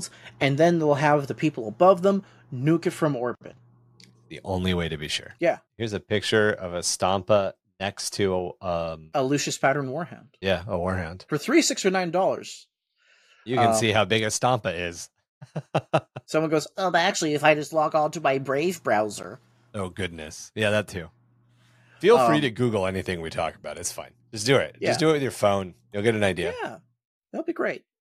and then they'll have the people above them nuke it from orbit the only way to be sure. Yeah. Here's a picture of a Stompa next to a um, a Lucius Pattern Warhound. Yeah, a Warhound for three, six, or nine dollars. You can uh, see how big a Stompa is. someone goes, "Oh, but actually, if I just log on to my Brave browser." Oh goodness, yeah, that too. Feel um, free to Google anything we talk about. It's fine. Just do it. Yeah. Just do it with your phone. You'll get an idea. Yeah, that'll be great.